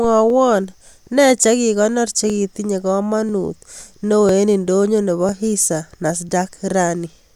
Mwawan ne chekikonor chekitinye kamanut neo en ndonyo nebo hisa nasdaq rani